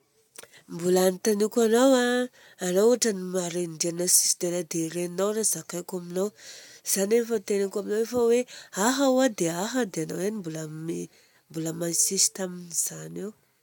Mbola anontaniako anao a, anao ohatra ny maregnindregnina tsy tena dia regninao i raha zakaiko aminao, izany efa teneniko aminao fa hoe aha ô dia aha dia ihany mbola mi-insiste amizany eo.